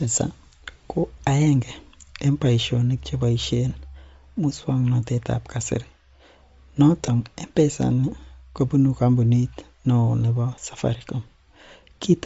Mpesa ko aenge en boishonik cheboishen muswoknotetab kasari, noton mpesa kobunu kombuniit neoo nebo safaricom ,